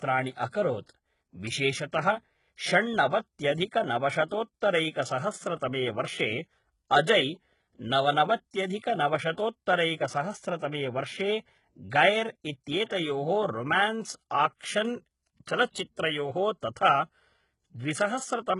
अकरोत्, विशेषतः षण्नवत्यधिकनवशतोत्तरैकसहस्रतमे वर्षे अजय्, नवनवत्यधिकनवशतोत्तरैकसहस्रतमे वर्षे गैर् इत्येतयोः रोम्यान्स्आक्षन् चलच्चित्रयोः तथा द्विसहस्रतमे